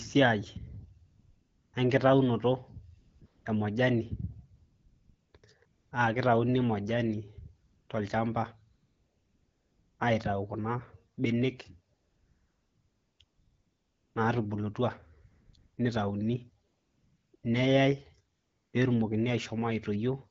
esiai enkitaunoto e nakitauni majani tolchamba aitau mbenek nitauni neyau netumokini ashomoita